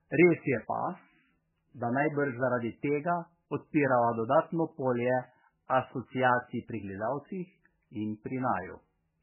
Res je pa, da najbrž zaradi tega odpirava dodatno polje asociacij pri gledalcih in pri naju.